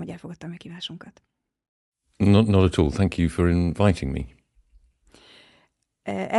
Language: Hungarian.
hogy elfogadta a meghívásunkat. Not, not at all. Thank you for inviting me. E,